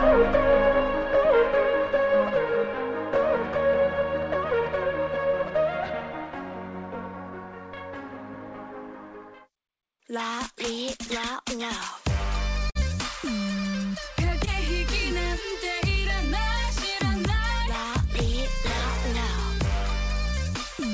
la, li, la, love.